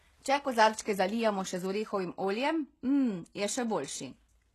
Če kozarčke zalijemo še z orehovim oljem, mmm, je še boljši.